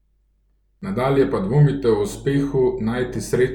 Nadalje pa dvomite o uspehu najti srečo